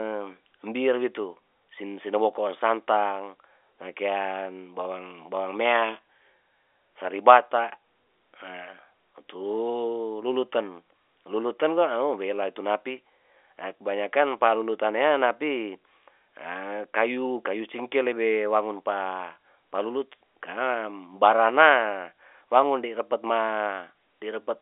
mbiar wetu sin senobokoar santang nakean bawang mea salibata otu luluten luluten kwa mobela itu napi ah kebanyakan palunutan nea napi kayu kayu cingke lebe wangon wangon pa palulut kana mbarana wangon de repetma derepetna